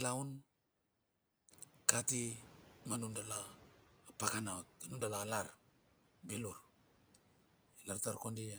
nilaun kati manudala pakanaot anudala lar, bilur. I lartar kondi